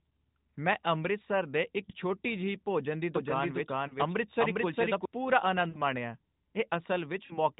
ਮੈਂ ਅੰਮ੍ਰਿਤਸਰ ਦੇ ਇੱਕ ਛੋਟੀ ਜਿਹੀ ਭੋਜਨ ਦੀ ਦੁਕਾਨ ਵਿੱਚ ਅੰਮ੍ਰਿਤਸਰੀ ਕੁਲਚੇ ਦਾ ਪੂਰਾ ਆਨੰਦ ਮਾਣਿਆ। ਇਹ ਅਸਲ ਵਿੱਚ ਮੌਕੇ